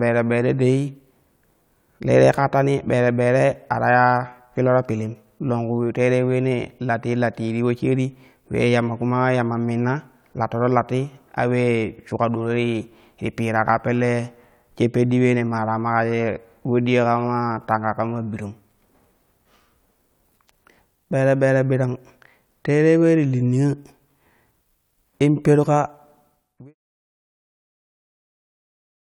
bere bere die teere kattani ɓere ɓere a ta piloro pilim lonku teerei uleenee lattii lattii ti poshaari ulee yamma kuma yamma pinna lattoro latti a ule shuka do ulei ti piira kaapelle sha peɗɗi uleerne maarama kaaye podiya kama ina tanka kama birom ɓere bere birang teerei ule ti li niyo in peru ka ulee ti poshaarini ye yuwani yen kpang,